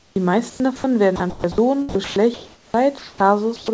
Die meisten davon werden an Person, Geschlecht, Zeit, Kasus oder